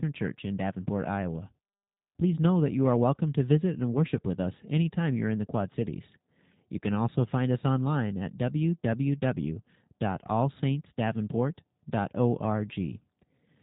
Church in Davenport, Iowa. Please know that you are welcome to visit and worship with us anytime you're in the Quad Cities. You can also find us online at www.allsaintsdavenport.org.